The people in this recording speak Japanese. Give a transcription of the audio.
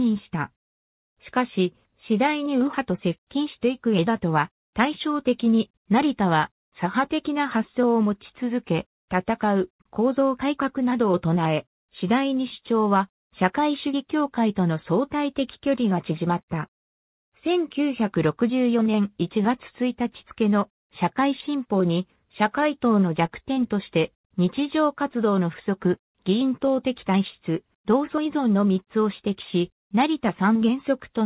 任した。しかし、次第に右派と接近していく枝とは、対照的に成田は左派的な発想を持ち続け、戦う構造改革などを唱え、次第に主張は社会主義協会との相対的距離が縮まった。1964年1月1日付の社会新法に社会党の弱点として日常活動の不足、議員党的体質、労組依存の3つを指摘し、成田三原則と